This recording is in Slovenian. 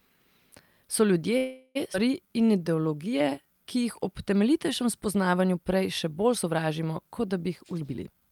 So ljudje, stvari in ideologije, ki jih ob temeljitejšem spoznavanju prej še bolj sovražimo, kot da bi jih vzljubili.